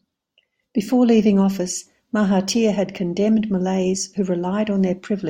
Before leaving office, Mahathir had condemned Malays who relied on their